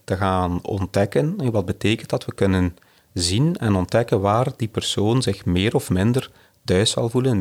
te gaan ontdekken. wat betekent dat we kunnen zien en ontdekken waar die persoon zich meer of minder thuis zal voelen,